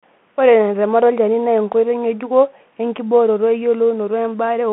Ore nena temat olchani na nkoitoi ng'ejuko enkibooroto, eyiolounoto,o baare